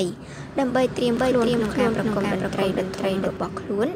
ដើម្បីត្រៀមខ្លួនក្នុងការប្រគំតន្ត្រីដ៏ធំរបស់ខ្លួន